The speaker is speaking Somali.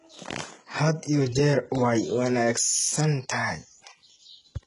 Had iyo jeer way wanaagsan tahay.